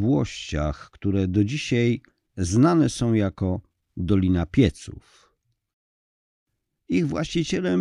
Włościach, które do dzisiaj znane są jako Dolina Pieców. Ich właścicielem